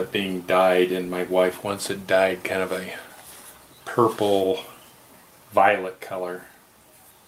up being dyed and my wife wants it dyed kind of a purple violet color.